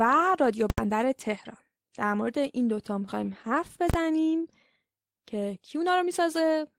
و رادیو بندر تهران در مورد این دوتا میخوایم حرف بزنیم که کی رو میسازه